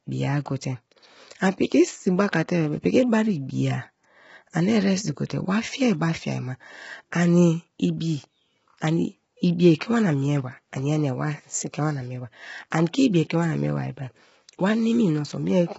biiai gote an piki si baka te bee piki bari ibia ani eresi gote wa fiai gote an pikisi bakate bee piki bari ibia ani eresi gote wa fiai be-a fiai maani ibi ani ibi je wana mieba ania nai wa si ke wana mie bai ani ibi e ke wana mieba bra wa nimi mioso mie